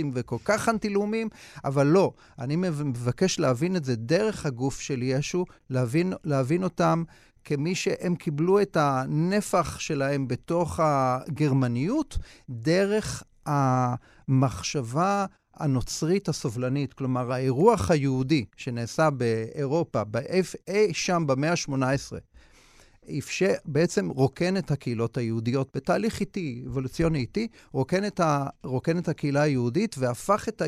וכל כך אנטי-לאומיים, אבל לא, אני מבקש להבין את זה דרך הגוף של ישו, להבין, להבין אותם כמי שהם קיבלו את הנפח שלהם בתוך הגרמניות דרך המחשבה הנוצרית הסובלנית, כלומר האירוח היהודי שנעשה באירופה, אי שם במאה ה-18, אפשר, בעצם רוקן את הקהילות היהודיות בתהליך איטי, אבולוציוני איטי, רוקן את, ה, רוקן את הקהילה היהודית והפך את